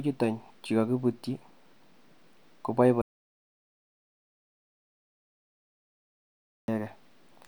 chukokibutyi ko boiboenchin icheket,